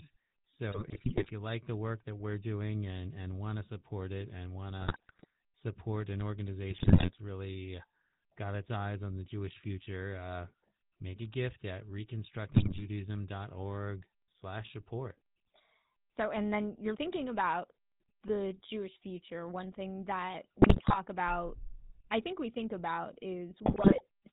So if you, if you like the work that we're doing and, and want to support it and want to support an organization that's really got its eyes on the Jewish future, uh, make a gift at reconstructingjudaism.org slash support. So, and then you're thinking about the Jewish future. One thing that we talk about, I think we think about is what,